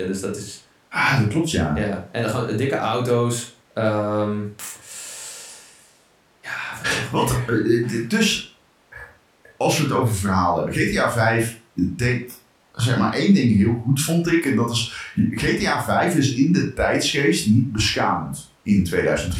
Dus dat is... Ah, dat klopt, ja. ja. En dan gaan dikke auto's. Um... Ja, wat, wat eh, eh, Dus als we het over verhalen hebben. GTA 5 deed zeg maar één ding heel goed vond ik. En dat is GTA 5 is in de tijdsgeest niet beschamend in